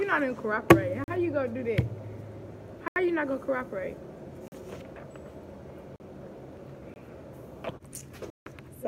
you're not gonna cooperate. How you gonna do that? How you not gonna cooperate?